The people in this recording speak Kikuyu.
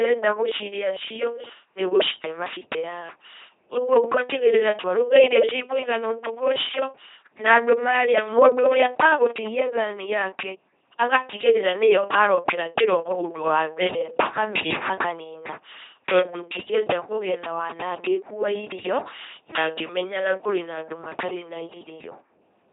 matirenda gũcirĩa cio, nĩgũcite maciteaga, ũguo ngũtigĩrĩra twaruga irio cikũigana ũtukũ ũcio, na andũ marĩa mũndũ ũrĩa agũtigia thani yake, agatigĩrĩra nĩyo arokera kĩroko ũndũ wa mbere, akamĩrĩa akamĩnina tondũ ndingĩenda kũgĩe na wanangĩku wa irio, na ngĩmenyaga kũrĩ na andũ matarĩ na irio.